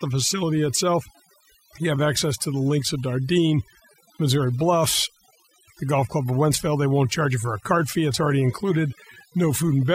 the facility itself. You have access to the links of Dardenne, Missouri Bluffs, the Golf Club of Wentzville. They won't charge you for a card fee, it's already included. No food and